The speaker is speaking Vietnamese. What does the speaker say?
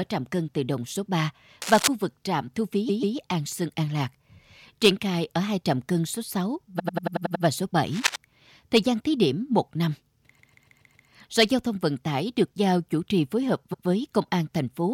trạm cân tự động số 3 và khu vực trạm thu phí An Sơn An Lạc, triển khai ở hai trạm cân số 6 và số 7. Thời gian thí điểm 1 năm. Sở Giao thông Vận tải được giao chủ trì phối hợp với Công an thành phố